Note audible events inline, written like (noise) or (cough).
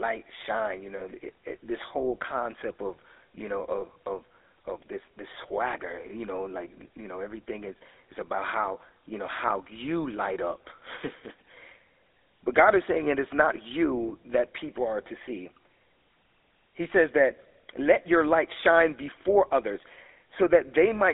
light shine, you know, it, it, this whole concept of, you know, of, of of this this swagger you know like you know everything is is about how you know how you light up (laughs) but god is saying it is not you that people are to see he says that let your light shine before others so that they might